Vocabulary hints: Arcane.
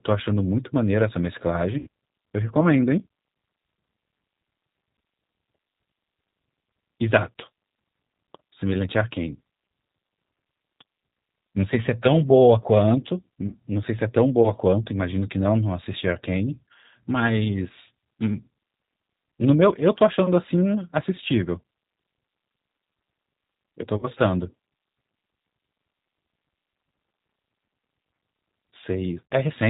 tô achando muito maneira essa mesclagem. Eu recomendo, hein? Exato. Semelhante a Arcane. Não sei se é tão boa quanto. hum, Não sei se é tão boa quanto, imagino que não, não assisti Arcane. Mas hum, no meu, eu tô achando assim assistível. Eu tô gostando. Seis. É recente.